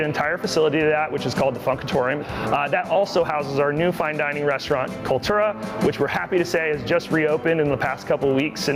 an entire facility to that, which is called the Funkatorium. Uh, that also houses our new fine dining restaurant, Cultura, which we're happy to say has just reopened in the past couple weeks since